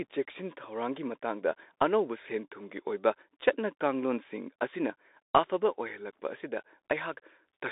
ꯆꯦꯛꯁꯤꯟ ꯊꯧꯔꯥꯡꯒꯤ ꯃꯇꯥꯡꯗ ꯑꯅꯧꯕ ꯁꯦꯟ-ꯊꯨꯝꯒꯤ ꯑꯣꯏꯕ ꯆꯠꯅ-ꯀꯥꯡꯂꯣꯟꯁꯤꯡ ꯑꯁꯤꯅ ꯑꯐꯕ ꯑꯣꯏꯍꯜꯂꯛꯄ ꯑꯁꯤꯗ ꯑꯩꯍꯥꯛ